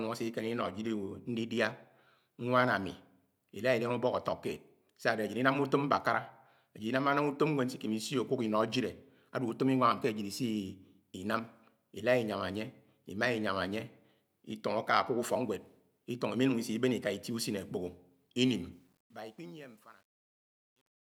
anung ase akéné ino jile ñdidia. Ñwán ami ila ilian úbọ́k atọ kéed sa-ádé ajid inámá utom m̃bakárá ajid inama nam útóm nwen sikeme isio akùk ino jile adẽ útóm inwáng ke ajid ise inám ila inyam anye, ima inyam anye ajid ituñg aka akuk ufọwnwéd, itung imenúng isé ibén aká ñtie usin akpoho inim baak ikpinyie mfana ajid inung